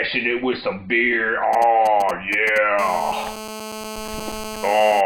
it with some beer. Oh, yeah.